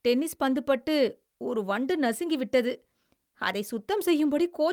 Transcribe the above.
tennis பந்து பட்டு ஒரு வண்டு நசுங்கிவிட்டது, அதை சுத்தம் செய்யும்படி